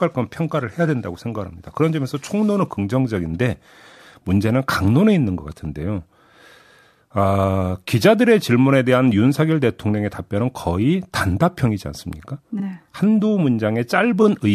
건 평가를 해야 된다고 생각을 합니다. 그런 점에서 총론은 긍정적인데 문제는 강론에 있는 것 같은데요. 아, 기자들의 질문에 대한 윤석열 대통령의 답변은 거의 단답형이지 않습니까? 네. 한두 문장의 짧은